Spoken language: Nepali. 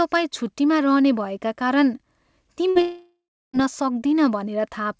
तपाईँ छुट्टिमा रहने भएका कारण ती मैले गर्न सक्दिनँ भनेर थाहा